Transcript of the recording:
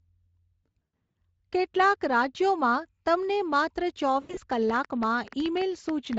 કેટલાંક રાજ્યોમાં તમને માત્ર ચોવીસ કલાકમાં ઇમેઇલ સૂચના